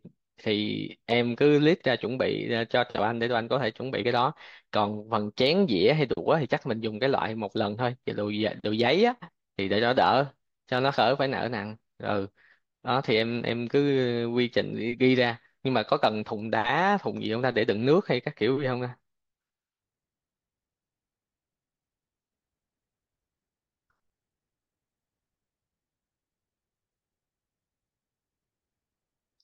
thì em cứ list ra chuẩn bị ra cho tụi anh để tụi anh có thể chuẩn bị cái đó còn phần chén dĩa hay đũa thì chắc mình dùng cái loại một lần thôi Cái đồ gi- đồ giấy á thì để nó đỡ cho nó khỏi phải nợ nặng ừ đó thì em em cứ quy trình ghi ghi ra nhưng mà có cần thùng đá thùng gì không ta để đựng nước hay các kiểu gì không ta?